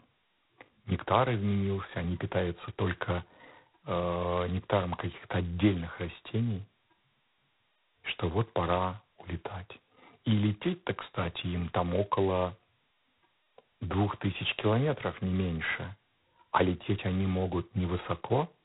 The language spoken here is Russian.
нектара изменился, они питаются только э, нектаром каких-то отдельных растений, что вот пора улетать. И лететь-то, кстати, им там около двух тысяч километров, не меньше. А лететь они могут невысоко,